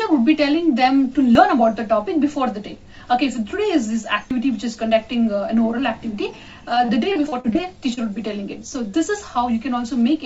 would be telling them to learn about the topic before the day. Okay, so today is this activity which is conducting uh, an oral activity. Uh, the day before today, teacher would be telling it. So this is how you can also make,